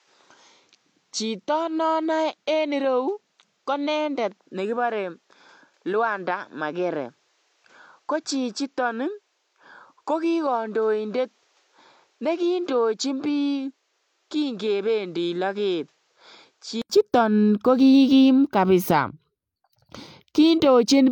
Chito nonoe en reyu ko nendet nekipore Lwanda Makere ko chichiton ko ki kandoindet nekindochin biik kinkependi loket. Chichiton ko ki kim kapisa, kindochin